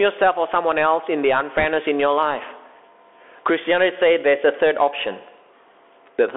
yourself or someone else in the unfairness in your life. Christianity say there's a third option. The third